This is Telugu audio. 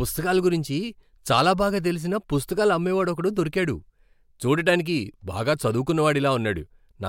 పుస్తకాల గురించి చాలా బాగా తెలిసిన పుస్తకాలు అమ్మేవాడు ఒకడు దొరికాడు. చూడటానికి బాగా చదువుకున్నవాడిలా ఉన్నాడు.